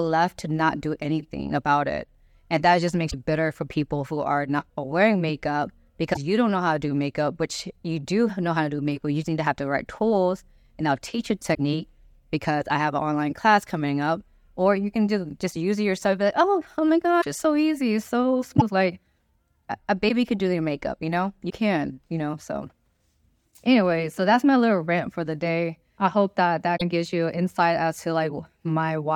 left to not do anything about it. And that just makes you bitter for people who are not wearing makeup because you don't know how to do makeup, which you do know how to do makeup. You need to have the right tools and I'll teach a technique because I have an online class coming up. Or you can just, just use it yourself. Like, oh, oh my gosh, it's so easy, it's so smooth. Like a baby could do their makeup, you know? You can, you know, so anyway, so that's my little rant for the day. I hope that that of gives you insight as to like my why